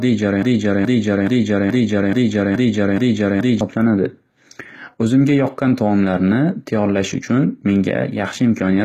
hisoblanadi. O'zimga yoqqan tavomlarni tayyorlash uchun menga yaxshi imkoniyat